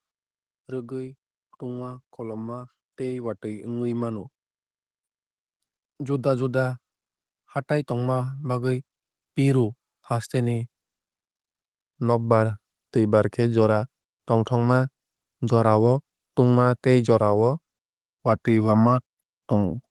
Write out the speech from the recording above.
rwgui tungma koloma tei watui wngui mano. Juda juda hatai tongma bagui peru haste ni nokbar twuibar khe jora tongthokma jorao tungma tei jorao watui wama tongo.